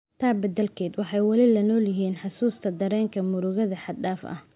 Taa beddelkeeda, waxay weli la nool yihiin xusuusta dareenka murugada xad dhaafka ah.